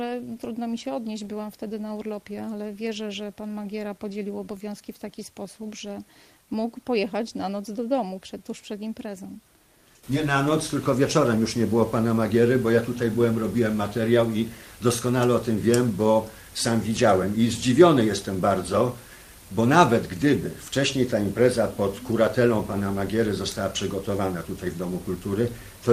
trudno mi się odnieść, byłam wtedy na urlopie, ale wierzę, że pan Magiera podzielił obowiązki w taki sposób, że mógł pojechać na noc do domu, przed, tuż przed imprezą. Nie na noc, tylko wieczorem już nie było pana Magiery, bo ja tutaj byłem, robiłem materiał i doskonale o tym wiem, bo sam widziałem. I zdziwiony jestem bardzo, bo nawet gdyby wcześniej ta impreza pod kuratelą pana Magiery została przygotowana tutaj w Domu Kultury, to